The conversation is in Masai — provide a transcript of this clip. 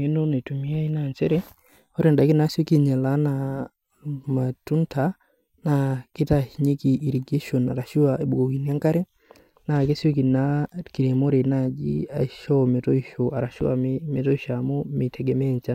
engeno naitumiai na nchere ore ndakini naiseki ainyala ana irmatunda na nebukokini enkare na kesieki na enkiremore nai aisho metoisho arashu mitegemea encan